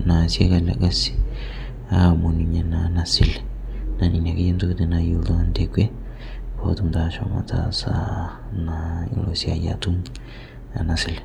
naasieki alee kazi aomoninye naa ana sile naa ninye akeye ntokitin nayeu ltung'ani tekwe pootum taa ashomo ataasa naa ilo siai atum ana silee.